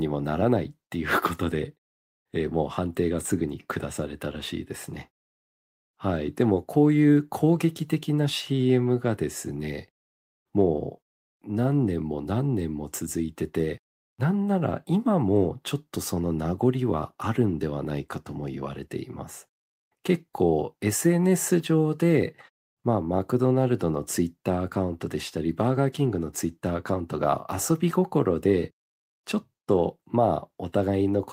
にもならないっていうことで、えー、もう判定がすぐに下されたらしいですね。はい。でも、こういう攻撃的な CM がですね、もう何年も何年も続いてて、なんなら今もちょっとその名残はあるんではないかとも言われています。結構 SNS 上で、まあ、マクドナルドのツイッターアカウントでしたり、バーガーキングのツイッターアカウントが遊び心で、ちょっと、まあ、お互いのこ